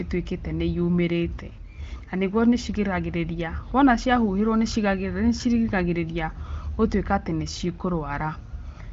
ĩtuĩkĩte nĩ yumĩrĩte. Nĩguo nĩ cirigagĩrĩria, wona ciahuhĩrwo nĩ ciĩrigagĩrĩria gũtuĩka nĩ cikũrwara